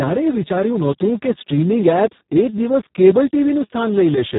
ક્યારેય વિચાર્યું નહોતું કે સ્ટ્રીમિંગ એપ્સ એક દિવસ કેબલ ટીવીનું સ્થાન લઈ લેશે.